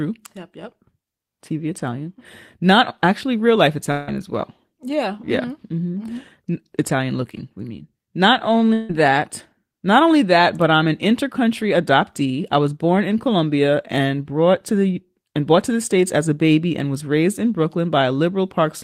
true. Yep, yep. TV Italian, not actually real life Italian as well. Yeah, yeah. Mm-hmm. Mm-hmm. mm-hmm. Italian looking, we mean. Not only that, not only that, but I'm an intercountry adoptee. I was born in Colombia and brought to the and brought to the States as a baby and was raised in Brooklyn by a liberal Park